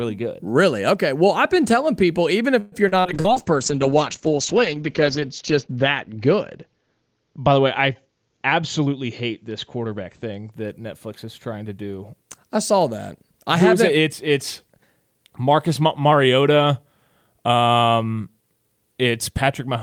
really good. Really? Okay. Well, I've been telling people, even if you're not a golf person, to watch Full Swing because it's just that good. By the way, I absolutely hate this quarterback thing that Netflix is trying to do. I saw that. I have It? It's it's Marcus Mariota. Um, it's Patrick